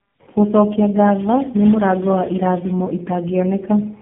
Gũcokia ngatho nĩ mũrango wa irathimo itangĩoneka.